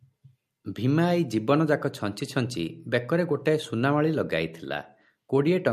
ଭୀମା ଆଈ ଜୀବନଯାକ ଛଞ୍ଚି ଛଞ୍ଚି ବେକରେ ଗୋଟାଏ ସୁନାମାଳୀ ଲଗାଇଥିଲା, କୋଡିଏ